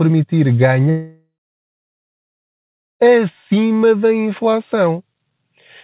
permitir ganhar acima da inflação.